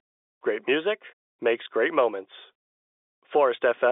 Great music makes great moments. Phorest FM,